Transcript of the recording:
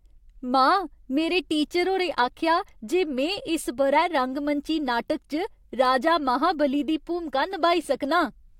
मां, मेरे टीचर होरें आखेआ जे में इस ब'रै रंगमंची नाटक च राजा महाबली दी भूमिका नभाई सकनां।